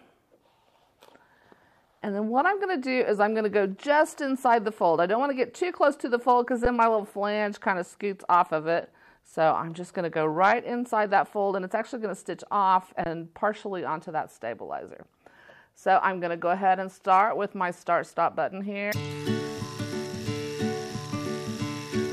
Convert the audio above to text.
And then what I'm going to do is I'm going to go just inside the fold. I don't want to get too close to the fold because then my little flange kind of scoots off of it. So I'm just going to go right inside that fold and it's actually going to stitch off and partially onto that stabilizer. So I'm going to go ahead and start with my start stop button here.